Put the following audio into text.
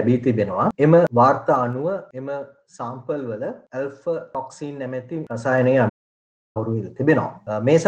ලැබී තිබෙනවා එම වාර්තා අනුව එම සාම්පල් වල ඇල්ෆ ටොක්සින් නැමැති රසායනයේ තහවුරු වෙලා තිබෙනවා මේ